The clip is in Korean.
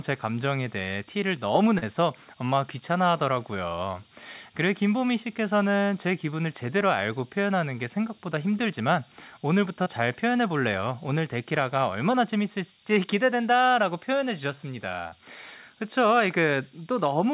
제 감정에 대해 티를 너무 내서 엄마 귀찮아하더라고요 그리고 김보미 씨께서는 제 기분을 제대로 알고 표현하는 게 생각보다 힘들지만 오늘부터 잘 표현해 볼래요 오늘 데키라가 얼마나 재밌을지 기대된다 라고 표현해 주셨습니다 그렇죠. 이게 그, 또 너무